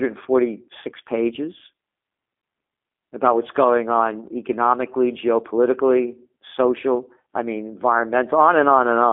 146 pages about what's going on economically, geopolitically, social, I mean, environmental, on and on and on.